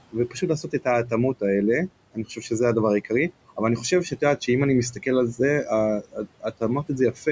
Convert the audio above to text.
ופשוט לעשות את ההתאמות האלה, אני חושב שזה הדבר העיקרי, אבל אני חושב שאת יודעת שאם אני מסתכל על זה, את אמרת את זה יפה,